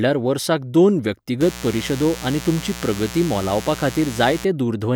म्हणल्यार वर्साक दोन व्यक्तिगत परिशदो आनी तुमची प्रगती मोलावपा खातीर जायते दूरध्वनी